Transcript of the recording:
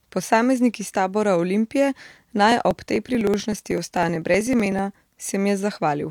Posameznik iz tabora Olimpije, naj ob tej priložnosti ostane brez imena, se mi je zahvalil.